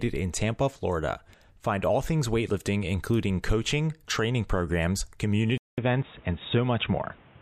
in Tampa, Florida. Find all things weightlifting, including coaching, training programs, community events, and so much more.